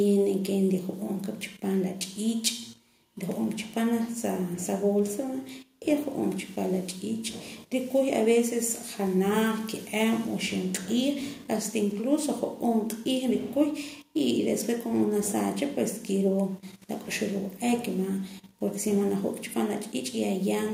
tiene ke nriju'um qa chipaam la ch'iich' nriju'um qa chipaam janaj sa boolsa y niriju'um qa chi paam la ch'iich' nrikuy aveces janaj kiam o aveces ixib' q'iij hasta incluso jo'oob' q'iij nrikuy y despues cuando na saacha kiroo la k'uxb'al wa'ak porke si man naju'ta chipaam la ch'iich' yaya